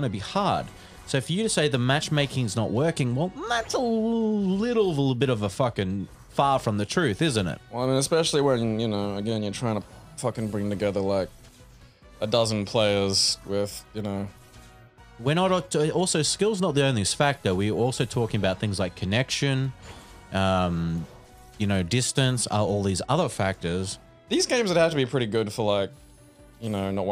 to be hard. So for you to say the matchmaking's not working, well, that's a little, little bit of a fucking far from the truth, isn't it? Well, I mean, especially when you know, again, you're trying to fucking bring together like a dozen players with, you know. We're not uh, also skill's not the only factor. We're also talking about things like connection, um, you know, distance, are all these other factors. These games would have to be pretty good for like, you know, not